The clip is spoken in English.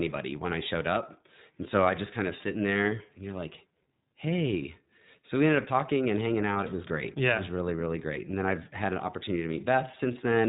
anybody when I showed up, and so I just kind of sitting there, and you're like, "Hey." So we ended up talking and hanging out. It was great. Yeah, it was really really great. And then I've had an opportunity to meet Beth since then.